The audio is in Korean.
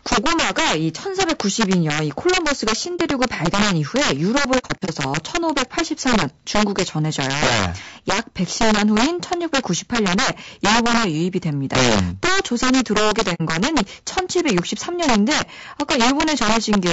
고구마가이 1492년 이 콜럼버스가 신대륙을 발견한 이후에 유럽을 거쳐서 1584년 중국에 전해져요. 네. 약 110년 후인 1698년에 일본에 유입이 됩니다. 음. 또 조선이 들어오게 된 거는 1763년인데 아까 일본에 전해진 게